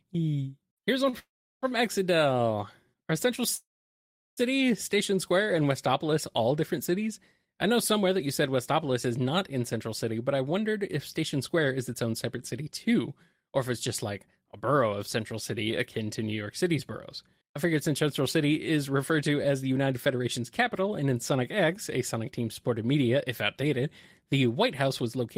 Here's one from Exidel. Are Central City, Station Square, and Westopolis all different cities? I know somewhere that you said Westopolis is not in Central City, but I wondered if Station Square is its own separate city too, or if it's just like a borough of Central City akin to New York City's boroughs. I figured since Central City is referred to as the United Federation's capital, and in Sonic X, a Sonic team supported media, if outdated, the White House was located